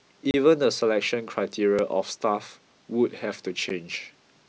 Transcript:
even the selection criteria of staff would have to change